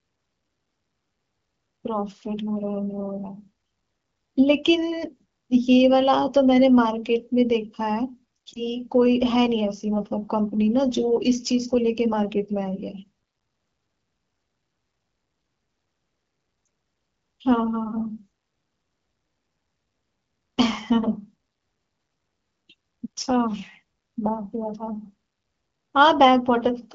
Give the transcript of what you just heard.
profit हो रहा है हो रहा है लेकिन ये वाला तो मैंने मार्केट में देखा है कि कोई है नहीं ऐसी मतलब कंपनी ना जो इस चीज को लेके मार्केट में आई है हाँ हाँ हाँ अच्छा बात हुआ था हाँ बैग बॉटल तो